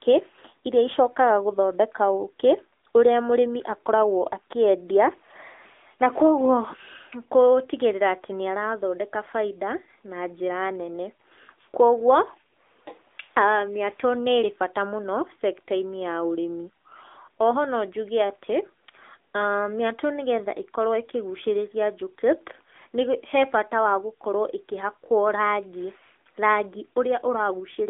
iria icokaga gũthondeka ũkĩ, ũrĩa mũrimi akoragwo akĩendia na koguo gũũtigĩrĩra atĩ nĩarathondeka baita na njĩra nene. Koguo um mĩatũ nĩĩrĩ bata mũno sector inĩ ya ũrĩmi. O ho no njuge atĩ um mĩatũ nĩgetha ĩkorwo ĩkĩgucĩrĩria njũkĩ, he bata wa gũkorwo ĩkĩhakwo rangi, rangi ũrĩa ũragucĩrĩria